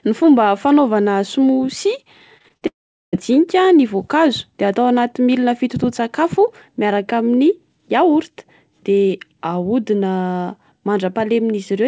Ny fomba fanaovana smoothie: majinika ny voankazo. De atao anaty milina fitotoan-tsakafo miaraka amin'ny yaourt. De ahodina mandra-pahalemin'izy ireo.